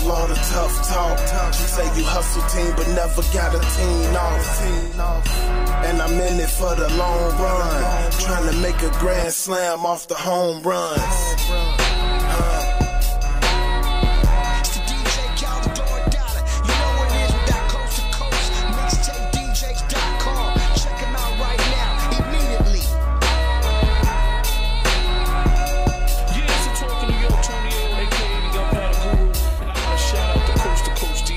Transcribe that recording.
all the tough talk. You say you hustle team, but never got a team off. And I'm in it for the long run. Trying to make a grand slam off the home runs.